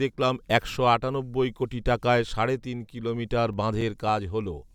দেখলাম একশো আটানব্বই কোটি টাকায় সাড়ে তিন কিলোমিটার বাঁধের কাজ হলো